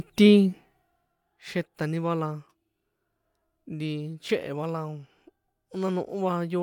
nketin xetani va la, nti chéhe̱ va la, ó nanohó va nkeora